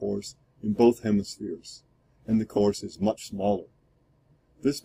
force in both hemispheres, and the force is much smaller. This